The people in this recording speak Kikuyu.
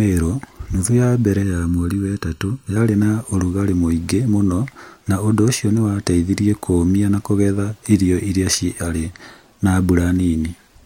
Meru, nuthu ya mbere ya mweri wetatũ yarĩ na ũrugarĩ mũingĩ mũno na ũndũ ũcio nĩ wateithirie kũũmia na kũgetha irio iria ciarĩ na mbura nini.